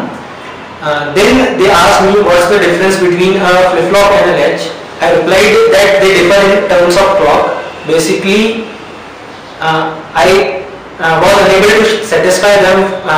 uh, then they asked me what's the difference between a flip-flop and a latch I replied that they differ in terms of clock basically uh, I uh, was unable to satisfy them uh,